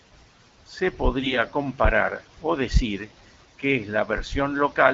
Se podría comparar o decir que es la versión local